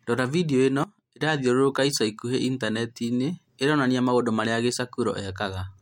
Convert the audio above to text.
Rora video ĩno ĩrathiũrũrũka ica Intaneti-inĩ Ĩronania maũndũ marĩa kichakuro ekaga.